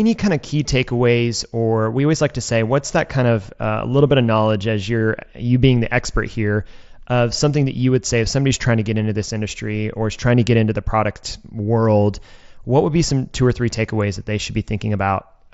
any kind of key takeaways or we always like to say what's that kind of a uh, little bit of knowledge as you're you being the expert here of something that you would say if somebody's trying to get into this industry or is trying to get into the product world what would be some two or three takeaways that they should be thinking about